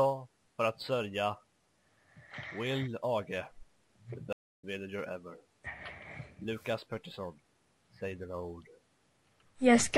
idag för att sörja Will Age. The best villager ever. Lukas Pettersson, säg dina ord. Jag